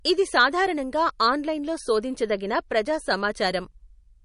ఇది సాధారణంగా ఆన్లైన్లో శోధించదగిన ప్రజా సమాచారం.